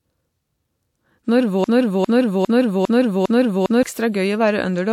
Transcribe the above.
Når vår ekstra gøy å være underdog.